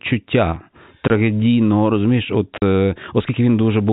передчуття трагедійного, розумієш, от е, оскільки він дуже був